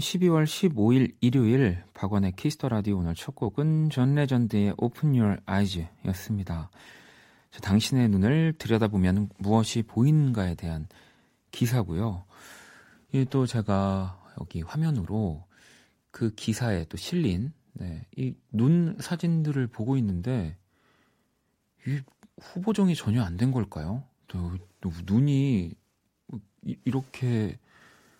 12월 15일 일요일 박원의 키스터 라디오 오늘 첫 곡은 전 레전드의 Open Your Eyes였습니다. 저 당신의 눈을 들여다보면 무엇이 보이는가에 대한 기사고요. 이또 제가 여기 화면으로 그 기사에 또 실린 네, 이 눈 사진들을 보고 있는데 이 후보정이 전혀 안 된 걸까요? 또, 또 눈이 이렇게